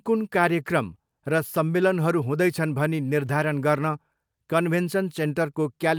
कुन कार्यक्रम र सम्मेलनहरू हुँदैछन् भनी निर्धारण गर्न कन्भेन्सन सेन्टरको